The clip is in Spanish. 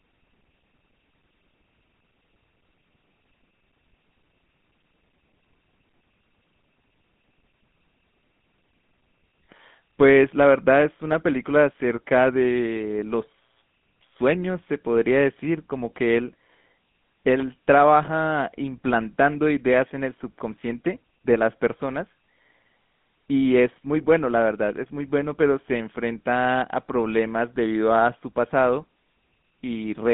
Pues la verdad es una película acerca de los sueños, se podría decir, como que él, él trabaja implantando ideas en el subconsciente de las personas y es muy bueno, la verdad, es muy bueno, pero se enfrenta a problemas debido a su pasado y